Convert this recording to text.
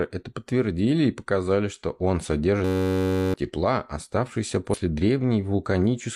это подтвердили и показали, что он содержит тепла, оставшийся после древней вулканической